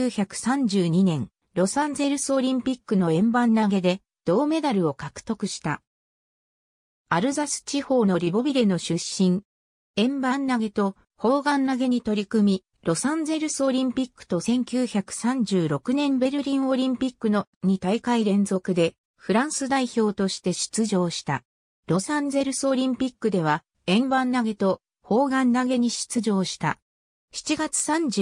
1932年ロサンゼルスオリンピックの円盤投げで銅メダルを獲得した。アルザス地方のリボビレの出身。円盤投げと砲丸投げに取り組み、ロサンゼルスオリンピックと1936年ベルリンオリンピックの2大会連続でフランス代表として出場した。ロサンゼルスオリンピックでは、円盤投げと砲丸投げに出場した。7月